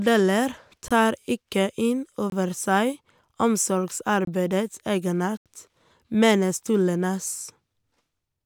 modeller tar ikke inn over seg omsorgsarbeidets egenart, mener Sturle Næss.